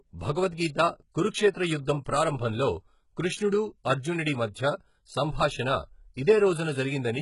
భగవద్గీత, కురుక్షేత్ర యుద్ధం ప్రారంభంలో కృష్ణుడు, అర్జునుడి మధ్య సంభాషణ, ఇదే రోజున జరిగిందని